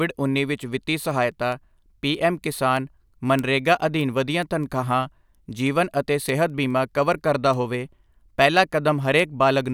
ਉੱਨੀ ਵਿਚ ਵਿੱਤੀ ਸਹਾਇਤਾ, ਪੀ ਐੱਮ ਕਿਸਾਨ, ਮਨਰੇਗਾ ਅਧੀਨ ਵਧੀਆਂ ਤਨਖਾਹਾਂ, ਜੀਵਨ ਅਤੇ ਸਿਹਤ ਬੀਮਾ ਕਵਰ ਕਰਦਾ ਹੋਵੇ, ਪਹਿਲਾ ਕਦਮ ਹਰੇਕ ਬਾਲਗ਼